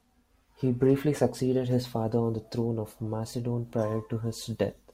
He briefly succeeded his father on the throne of Macedon prior to his death.